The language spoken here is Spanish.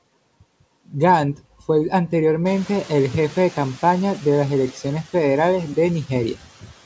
Gant fue anteriormente el jefe de campaña de las elecciones federales de Nigeria.